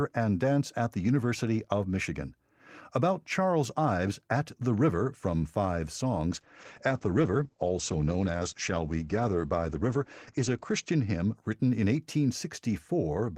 and Dance at the University of Michigan about Charles Ives' At the River from Five Songs. At the River, also known as Shall We Gather by the River, is a Christian hymn written in 1864